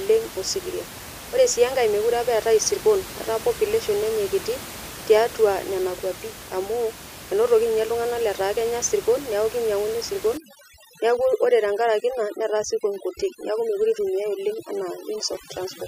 oleng' osikiria, ore sii enkae mekute apa itumiaki isirkon amu ilepa population tiatua nona kwapi amu inotoki nye ltung'anak lataa kenya sirkon neaku ore tenkaraki ina neta sirkon kutik neaku mitumiai oleng anaa means of transport.